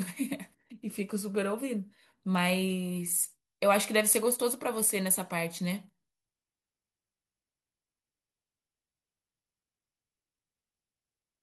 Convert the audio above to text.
e fico super ouvindo. Mas eu acho que deve ser gostoso pra você nessa parte, né?